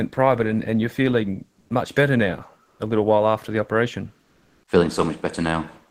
private, and, and you're feeling much better now. A little while after the operation, feeling so much better now.